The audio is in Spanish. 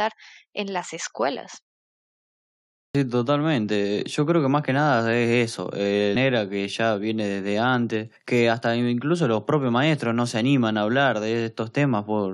en las escuelas. sí, totalmente. Yo creo que más que nada es eso, el genera, que ya viene desde antes, que hasta incluso los propios maestros no se animan a hablar de estos temas por,